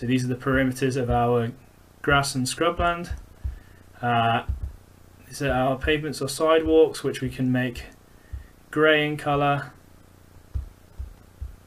these are the perimeters of our grass and scrubland. Uh, these are our pavements or sidewalks, which we can make grey in colour.